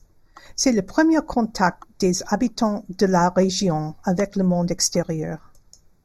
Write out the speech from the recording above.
C'est le premier contact des habitants de la région avec le monde extérieur.